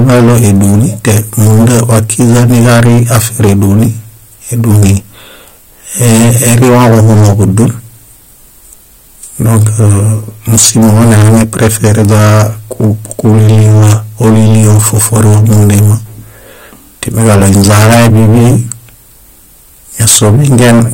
koafiamiġaɭo éduni te múnda wákiźaniġarii ni afer éduni, éduni erĩwaġuhuumo búdun. Dõk mósimo wanehaŋeprefereźa ku- kúliliwa, ólilio fóforewa múndema, timiġaɭo inźalae bíḃi. ñásoo miingen